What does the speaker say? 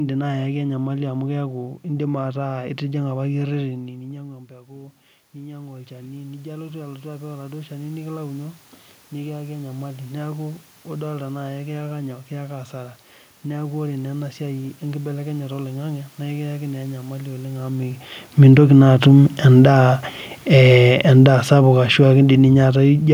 ayaki enyamali amu indipa ataa itijinga irwteni ninyangu empeku ninyangu olchani neaku ore enkibelekenyata oloingangi na ekiyaki enyamali oleng amu mintoki atum endaa sapuk amu ijo